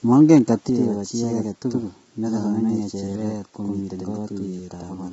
Mogee katiba chi age tugul ne somei ng'echer komitei kotuiyetab bolotet